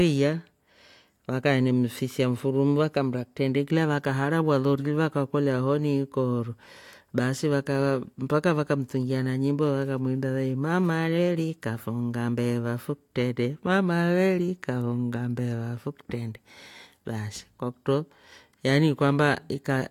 iya. wakanemfisia mfuru umu vakamra kitrende kilya vakaharauwa loli vakakolya oh ni ikooru. baasi vakava mpaka vakamtungia na nyimbo vakamuimba vai "mama leri kafunga mbeva fo kitrende. mama leri kafunga mbeva fo kitrende" baasi kwakutro yan kwamba